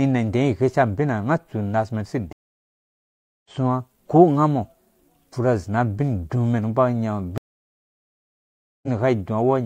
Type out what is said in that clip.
ina idɛɛ ighasha abine unga itsu unasmɛn usi idermgbɔ itsu. wa ko unga mɔ apfurha azi na abin idumɛn ungo uba unya ubingha idau uwɔɔ